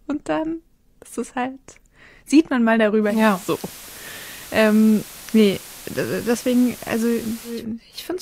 Und dann ist es halt, sieht man mal darüber hinweg. Ja. So. Ähm, nee, deswegen, also ich finde